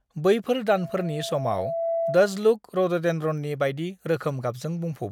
बैफोर दानफोरनि समाव डज़ुलुक रड'डेन्ड्रननि बायदि रोखोम गाबजों बुंफ'बो।